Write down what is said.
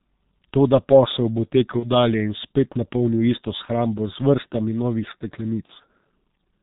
Toda posel bo tekel dalje in spet napolnil isto shrambo z vrstami novih steklenic.